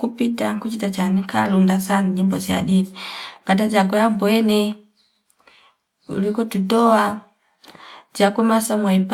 kupita kuchicha chanika lunda san nyimbo ziyadi kata ziya kwea mpwene uliku tutoa chakwe masaa